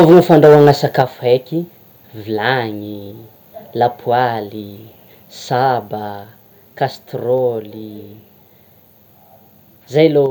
fitaovana fandrahoana sakafo haiky: vilany, lapoaly, saba, kastrôly; zay